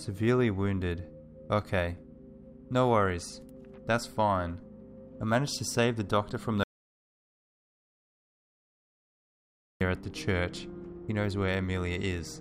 Severely wounded. Okay. No worries. That's fine. I managed to save the doctor from those at the church. He knows where Amelia is.